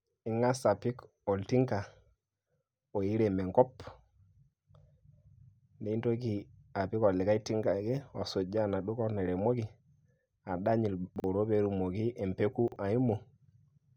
Ing'as apik oltinka oirem enkop. Nitoki apik olikae tinka ake osujaa enaduo kop nairemoki adany ilboro pe etumoki embeku aimu,